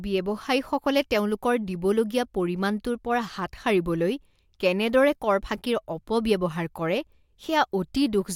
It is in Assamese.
ব্যৱসায়ীসকলে তেওঁলোকৰ দিবলগীয়া পৰিমাণটোৰ পৰা হাত সাৰিবলৈ কেনেদৰে কৰ ফাঁকিৰ অপব্যৱহাৰ কৰে সেয়া অতি